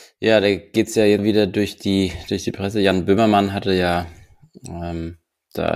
Ja, da geht es ja jetzt wieder durch die, durch die Presse. Jan Böhmermann hatte ja ähm, da